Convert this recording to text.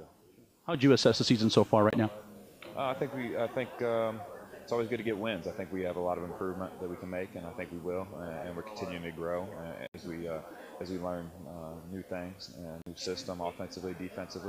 How would you assess the season so far right now? Uh, I think we I think um, it's always good to get wins. I think we have a lot of improvement that we can make, and I think we will. Uh, and we're continuing to grow uh, as we uh, as we learn uh, new things, and new system, offensively, defensively.